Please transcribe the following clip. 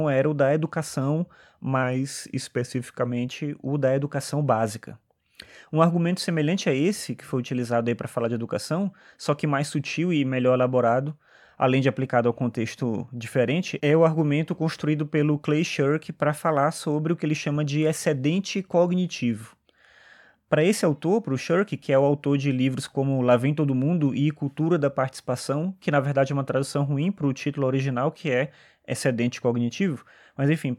era o da educação, mais especificamente o da educação básica, um argumento semelhante a esse, que foi utilizado aí para falar de educação, só que mais sutil e melhor elaborado, além de aplicado ao contexto diferente, é o argumento construído pelo Clay Shirk para falar sobre o que ele chama de excedente cognitivo. Para esse autor, para o Shirk, que é o autor de livros como Lá Vem Todo Mundo e Cultura da Participação, que na verdade é uma tradução ruim para o título original, que é Excedente Cognitivo, mas enfim,